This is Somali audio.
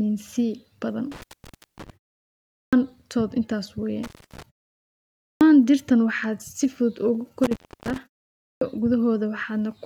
c bathan. Damantod intas weye. Daman dirtan waxaa si fudud ugu kori gudahoda waxa na